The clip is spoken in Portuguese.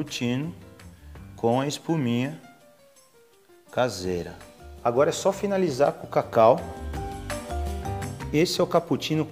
cappuccino com a espuminha caseira. Agora é só finalizar com o cacau. Esse é o cappuccino